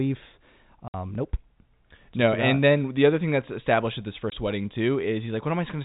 relief. Um, nope. Just no, and then the other thing that's established at this first wedding too is he's like, "What am I going to